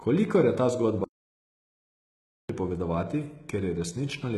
Kolikor je ta zgodba pripovedovati, ker je resnično